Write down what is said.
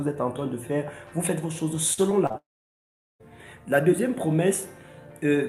vous êtes en train de faire vous faites vos choses selon la la deuxième promesse euh,